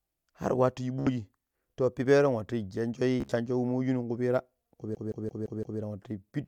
har wato yo booji.to Pipero nwattu gengoi chanjo weju nin kupira. Kupira nwattu pittu